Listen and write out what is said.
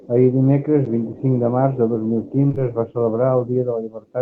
Ahir dimecres vint-i-cinc de març de dos mil quinze es va celebrar el Dia de la Llibertat